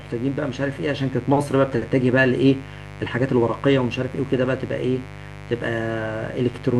ومحتاجين بقى مش عارف ايه عشان كانت مصر بقى بتتجه بقى لايه الحاجات الورقيه ومش عارف ايه وكده بقى تبقى ايه تبقى الكترونيه